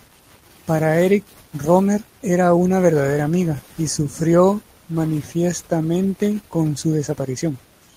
Para Éric Rohmer era una verdadera amiga, y sufrió manifiestamente con su desaparición.